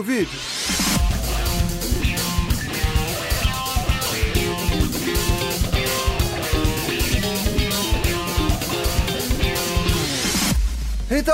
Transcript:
vídeo. Então,